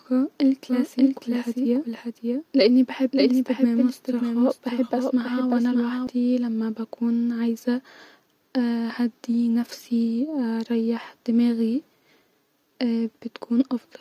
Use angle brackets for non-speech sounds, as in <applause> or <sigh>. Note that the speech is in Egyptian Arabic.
الكلاسيك والهاديه لاني بحب الاستجمام والاسترخاء-بحب اسمعها وانا لوحدي لما بكون عايزه-اهدي-نفسي <hesitation> اريح دماغي-بتكون افضل